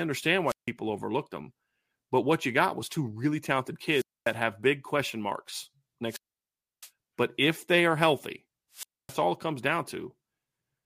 understand people overlooked him. But what you got was two really talented have big question marks next But if they are healthy, all it comes down to,